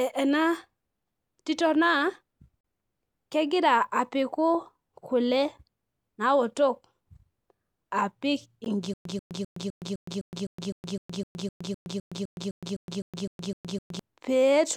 ena tito naa kegira apiku kule naotok, apik inkikompeni pee